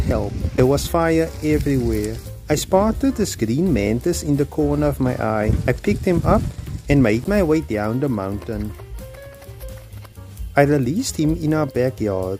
help. There was fire everywhere. I spotted this green mantis in the corner of my eye. I picked him up and made my way down the mountain. I released him in our backyard.